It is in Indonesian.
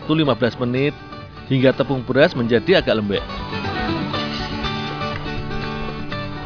waktu 15 menit hingga tepung beras menjadi agak lembek.